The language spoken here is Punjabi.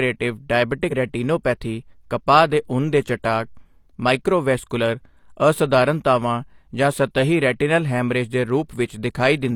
ਡਾਇਬੀਟਿਕ ਰੈਟੀਨੋਪੈਥੀ ਕਪਾਹ ਦੇ ਉੱਨ ਦੇ ਚਟਾਕ, ਮਾਈਕ੍ਰੋਵੈਸਕੁਲਰ ਅਸਧਾਰਨਤਾਵਾਂ ਜਾਂ ਸਤਹੀ ਰੈਟਿਨਲ ਹੈਮਰੇਜ ਦੇ ਰੂਪ ਵਿੱਚ ਦਿਖਾਈ